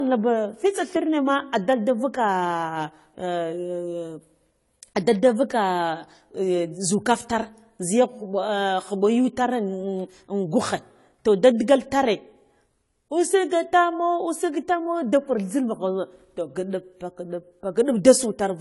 lava fatsa thinema adalda vuka adalda vuka su kaf tar ziya khuba yuwr tare in gughe toh da digal tare usufe tamo usuge tawo da gwar zil mugha pukaɗib kaɗib pukaɗib dago tar invuk